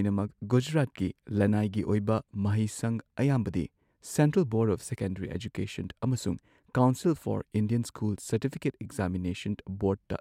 ꯑꯣꯏꯅꯃꯛ, ꯒꯨꯖꯔꯥꯠꯀꯤ ꯂꯅꯥꯏꯒꯤ ꯑꯣꯏꯕ ꯃꯍꯩꯁꯪ ꯑꯌꯥꯝꯕꯗꯤ central board of secondary education ꯑꯃꯁꯨꯡ council for Indian school certificate examination ꯕꯣꯔꯗꯇ